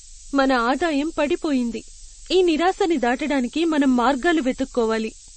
మన ఆదాయం పడిపోయింది! ఈ నిరాశని దాటడానికి మనం మార్గాలు వెతుక్కోవాలి.